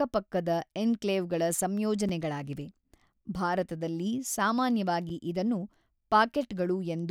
ಅಕ್ಕಪಕ್ಕದ ಎನ್‌ಕ್ಲೇವ್‌ಗಳ ಸಂಯೋಜನೆಗಳಾಗಿವೆ, ಭಾರತದಲ್ಲಿ ಸಾಮಾನ್ಯವಾಗಿ ಇದನ್ನು "ಪಾಕೆಟ್‌ಗಳು" ಎಂದು